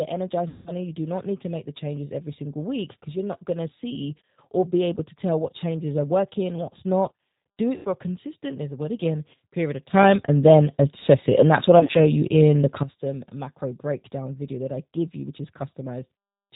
the Energizer bunny. You do not need to make the changes every single week because you're not going to see or be able to tell what changes are working, what's not. Do it a consistent, there's a word again, period of time, and then assess it. And that's what I show you in the custom macro breakdown video that I give you, which is customized